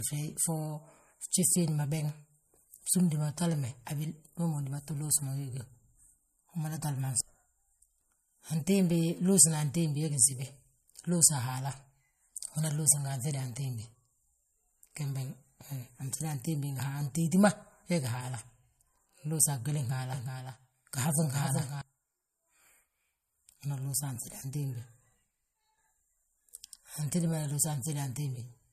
fo fleey, fjif fiindi ma béeŋ, bsúmdi ma ntamle, a wil. Wee ma dúba tu luus ma wi, wi gíw, umada tamle. Antiimbi, luusna antiimbi we gí nsibi, luusa a Haala, unan luusi nga anŧida antiimbi, gembe, anŧida antiimbi, ngi antíiti ma, hee gí Haala. Luusa a gwilin Haala, gihaŧin Haala, unan luusa anŧida antiimbi, antiimbi hi mada luusa anŧidni antiimbi.